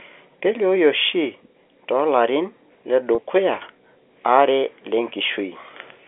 kelioyu oshi tolarin ledukya are lenkishui.